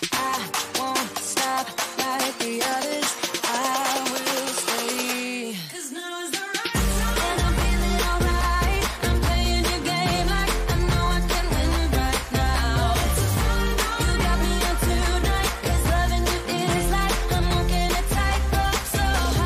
I won't stop like the other.